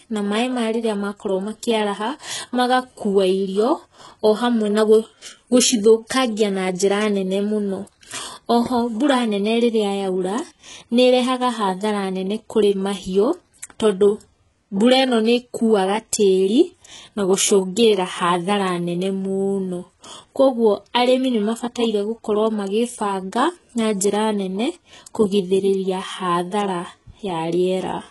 na maaĩ maya rĩrĩa makorwo makĩaraha magakua irio o hamwe na gũcithũkangia na njĩra nene mũno. Oho mbura nene rĩrĩa yaura, nĩ ĩrehaga hathara nene kurĩ mahiũ, tondũ mbura ĩno nĩ ĩkuaga tĩĩri na gũcũngĩrĩra hathara nene mũno. Kogwo arĩmi nĩ mabataire gũkorwo magĩĩbanga na njĩra nene kũgirĩrĩria hathara ya rĩera.